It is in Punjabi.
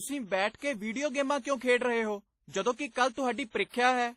ਤੁਸੀਂ ਬੈਠ ਕੇ ਵੀਡੀਓ ਗੇਮਾਂ ਕਿਉਂ ਖੇਡ ਰਹੇ ਹੋ? ਜਦੋਂ ਕਿ ਕੱਲ੍ਹ ਤੁਹਾਡੀ ਪ੍ਰੀਖਿਆ ਹੈ।